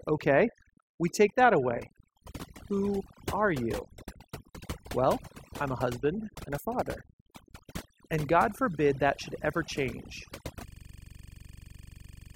Okay, we take that away. Who are you? Well, I'm a husband and a father. And God forbid that should ever change.